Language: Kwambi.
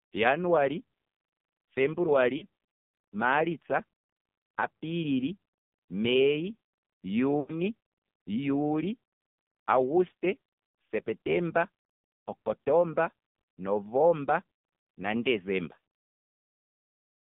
Januali, febuluali, maalitsa, apilili, mei, juni, juli, aguste, septemba, okotoomba, novomba, nadecemba